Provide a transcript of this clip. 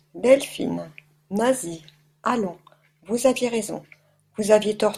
Delphine, Nasie, allons, vous aviez raison, vous aviez tort